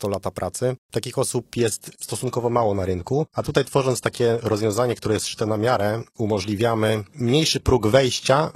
lata pracy. Takich osób jest stosunkowo mało na rynku, a tutaj tworząc takie rozwiązanie, które jest szyte na miarę, umożliwiamy mamy mniejszy próg wejścia